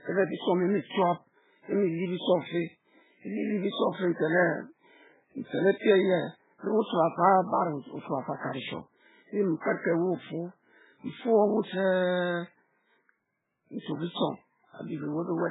nten ehe bitchong bi mi-tuop emi-lie bitchong-fe nten ehe nten apie ehe, le wuturo-afal abari wuturo afal akamrisho yi mi mkpe ki ewu offuo nffuo- wu ste ee ntuo bitchong abi be-wei be-wei